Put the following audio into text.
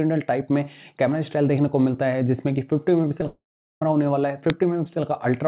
type में camera style देखने को मिलता है जिसमें कि फिफ्टी मेगा कैमरा होने वाला है फिफ्टी मेगा का अल्ट्रा